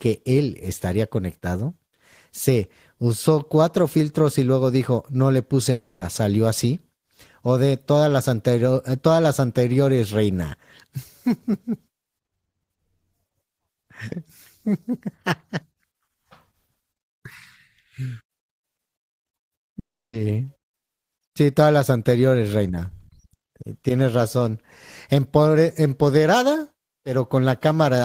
que él estaría conectado. C. Usó cuatro filtros y luego dijo, no le puse salió así. O D. Todas las, antero- eh, todas las anteriores, reina. Sí, sí, todas las anteriores, reina. Tienes razón. Empore- empoderada, pero con la cámara